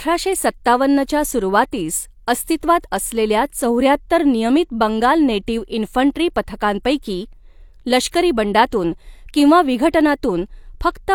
अठराशे सत्तावन्नच्या सुरूवातीस अस्तित्वात असलेल्या चौऱ्याहत्तर नियमित बंगाल नेटिव्ह इन्फंट्री पथकांपैकी, लष्करी बंडातून किंवा विघटनातून फक्त